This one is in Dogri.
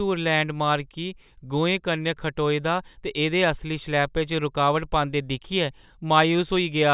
लैंडमार्क गी गोएं कन्नै खटोए दे ते एह्दे असली शलैपे च रुकावट पांदे दिक्खियै मायूस होई गेआ